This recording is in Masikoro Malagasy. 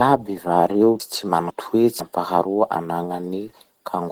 iaby va reo toetsy tsy manam-paharoa anagnan'ny